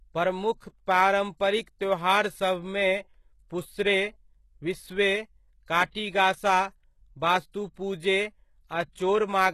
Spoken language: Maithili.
प्रमुख पारम्परिक त्योहारसभमे पुस्ने, बिस्वे, काटी गासा, बास्तु पुजे आ चोर मागा